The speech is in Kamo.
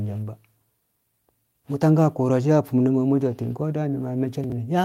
Yamba, mṵ tangka kṵṵrashi̱ a fi̱m ne̱ mṵ so̱ mi̱ ti̱ng yaa me̱cce̱